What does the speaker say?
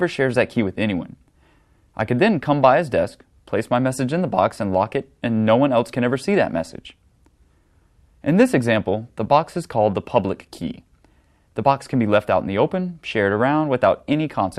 shares that key with anyone. I could then come by his desk, place my message in the box and lock it, and no one else can ever see that message. In this example, the box is called the public key. The box can be left out in the open, shared around without any